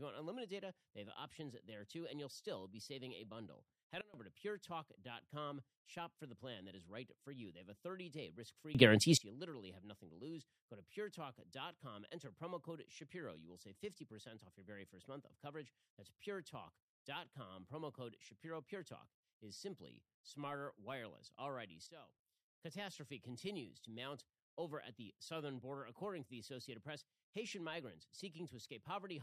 you want unlimited data, they have options there too, and you'll still be saving a bundle. Head on over to puretalk.com, shop for the plan that is right for you. They have a 30 day risk free guarantee, so you literally have nothing to lose. Go to puretalk.com, enter promo code Shapiro. You will save 50% off your very first month of coverage. That's puretalk.com, promo code Shapiro. Pure Talk is simply smarter wireless. Alrighty, so catastrophe continues to mount over at the southern border. According to the Associated Press, Haitian migrants seeking to escape poverty,